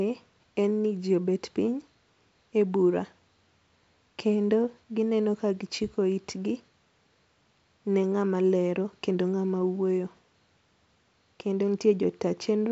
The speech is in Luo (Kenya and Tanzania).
en ni ji obet piny e bura kendo gineno ka gichiko it gi ne ng'ama lero kendo ng'ama wuoyo kendo nitie jata chenro